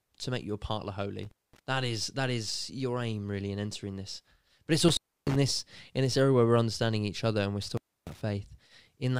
to make your partner holy. That is that is your aim really in entering this. But it's this in this area where we're understanding each other and we're faith, in